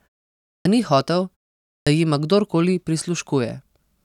ni hotel, da jima kdorkoli prisluškuje.